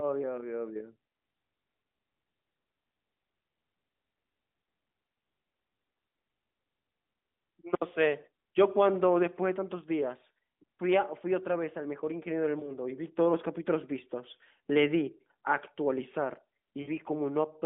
Obvio, obvio, obvio. No sé, yo cuando después de tantos días fui, a- fui otra vez al mejor ingeniero del mundo y vi todos los capítulos vistos, le di a actualizar y vi como no